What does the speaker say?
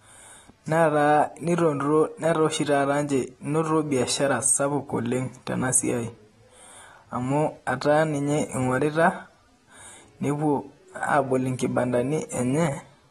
netaa ninotito netaa oshi taata nche enotito biashara sapuk oleng tenasiai. Amu etaa ninye ing'orita, nepuo abol inkibandani enye,